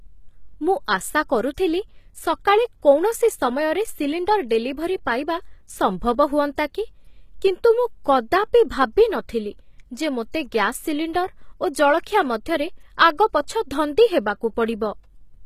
ମୁଁ ଆଶା କରୁଥିଲି ସକାଳେ କୌଣସି ସମୟରେ ସିଲିଣ୍ଡର୍ ଡେଲିଭରି ପାଇବା ସମ୍ଭବ ହୁଅନ୍ତା କି। କିନ୍ତୁ ମୁଁ କଦାପି ଭାବି ନଥିଲି ଯେ ମୋତେ ଗ୍ୟାସ ସିଲିଣ୍ଡର୍ ଓ ଜଳଖିଆ ମଧ୍ୟରେ ଆଗପଛ ଧନ୍ଦିହେବାକୁ ପଡ଼ିବ!